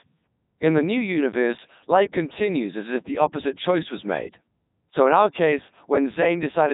In the new universe, life continues as if the opposite choice was made. So in our case, when Zayn decided